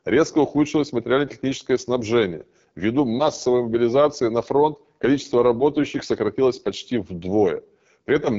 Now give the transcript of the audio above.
Резко ухудшилось материально-техническое снабжение – Ввиду массовой мобилизации на фронт количество работающих сократилось почти вдвое. При этом